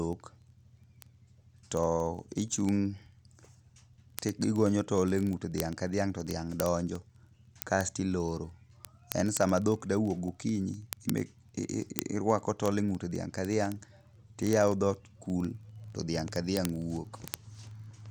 dhok, to ichung' tigonyo tol e ng'ut dhiang' ka dhiang' to dhiang' donjo. Kasto iloro. Then sama dhok dawuok gokinyi, irwako tol e ng'ut dhiang' ka dhiang',tiyawo dhod kul, to dhiang' ka dhiang' wuok.